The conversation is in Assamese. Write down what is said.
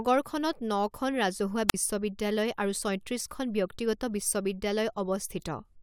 নগৰখনত নখন ৰাজহুৱা বিশ্ববিদ্যালয় আৰু ছয়ত্ৰিশখন ব্যক্তিগত বিশ্ববিদ্যালয় অৱস্থিত।